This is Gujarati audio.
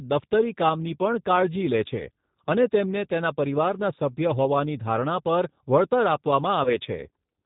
દફતરી કામની પણ કાળજી લે છે, અને તેમને તેના પરિવારના સભ્ય હોવાની ધારણા પર વળતર આપવામાં છે.